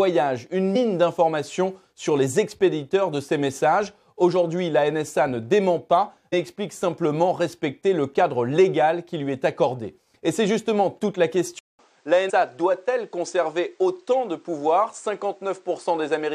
voyage, une mine d'informations sur les expéditeurs de ces messages. Aujourd'hui, la NSA ne dément pas, mais explique simplement respecter le cadre légal qui lui est accordé. Et c'est justement toute la question, la NSA doit-elle conserver autant de pouvoir 59% des